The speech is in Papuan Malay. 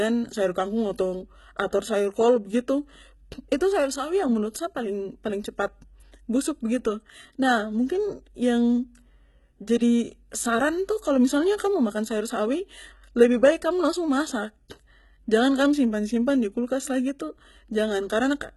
dengan sayur kangkung atau atau sayur kol begitu itu sayur sawi yang menurut sa paling paling cepat busuk begitu nah mungkin yang jadi saran tuh kalo misalnya kam mo makan sayur sawi lebih baik kam langsung masak jangan kam simpan simpan dikulkas lagi tuh jangan karena